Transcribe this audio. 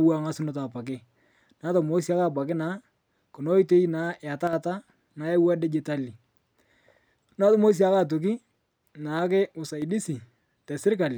etuwaa ngasunoto apake natomoo naa sii abaki naa kuna oitei naa etaata nayeuwaa digitali natumo siake atoki naake usaidizi tesirkali